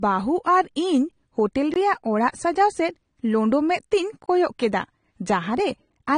ᱵᱟᱹᱦᱩ ᱟᱨ ᱤᱧ ᱦᱳᱴᱮᱞ ᱨᱮᱭᱟᱜ ᱚᱲᱟᱜ ᱥᱟᱡᱟᱜ ᱥᱮᱫ ᱞᱳᱸᱰᱳ ᱢᱮᱸᱫᱛᱤᱧ ᱠᱚᱭᱚᱜ ᱠᱮᱫᱟ ᱡᱟᱦᱟᱸ ᱨᱮ